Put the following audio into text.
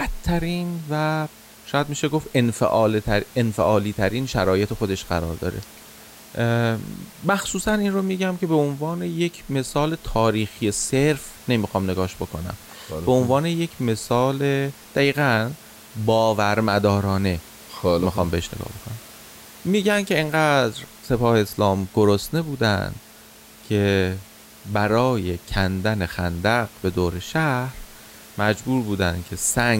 بدترین و شاید میشه گفت انفعال انفعالی ترین شرایط خودش قرار داره مخصوصا این رو میگم که به عنوان یک مثال تاریخی صرف نمیخوام نگاش بکنم به عنوان یک مثال دقیقا باورمدارانه میخوام بهش نگاه بکنم میگن که انقدر سپاه اسلام گرسنه بودند که برای کندن خندق به دور شهر مجبور بودند که سنگ